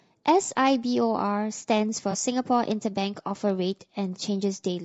S I B O R stands for Singapore Interbank Offer Rate and changes daily